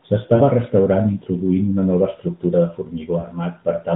S'estava restaurant introduint una nova estructura de formigó armat per tal